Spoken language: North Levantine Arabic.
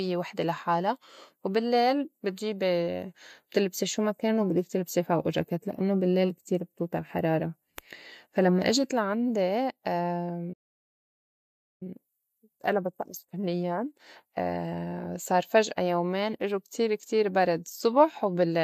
وحدة لحالا، وباللّيل بتجيبي بتلبسي شو ما كان و بدّك تلبسي فوقه جاكيت لأنّو باللّيل كتير بتوطى الحرارة. فا لمّا إجت لعندي ألب الطّقس كُليّاً صار فجأة يومين اجو كتير كتير برد الصُّبح وباللّيل